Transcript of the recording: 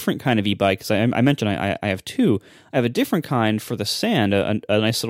different kind of e-bike because I, I, mentioned I, I have two. I have a different kind for the sand, a, a nice